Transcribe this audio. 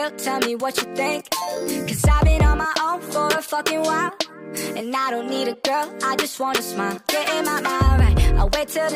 tell me what you think Cause I've been on my own for a fucking while And I don't need a girl, I just wanna smile Get in my mind right, I wait till the